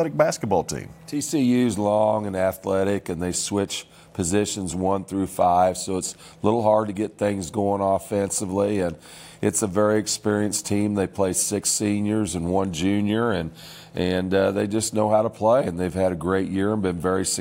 basketball team. TCU's long and athletic, and they switch positions one through five. So it's a little hard to get things going offensively. And it's a very experienced team. They play six seniors and one junior, and and uh, they just know how to play. And they've had a great year and been very